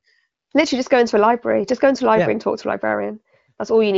Literally, just go into a library. Just go into a library yeah. and talk to a librarian. That's all you need